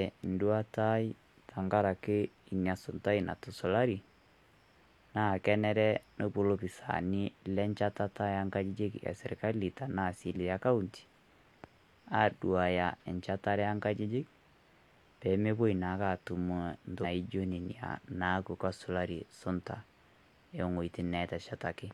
enduata ai tenkaraki inasuntai natusulari, naa kenare nepuo lopisaani lenchatata ankajijik eserkali, tanaa si ekaunti, aduaya enchatare ankajijik, pemepoi naake atum naijo nene naaku kasulari sunta iweiting' neteshetaki.